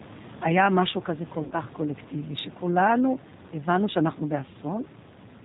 היה משהו כזה כל כך קולקטיבי, שכולנו הבנו שאנחנו באסון,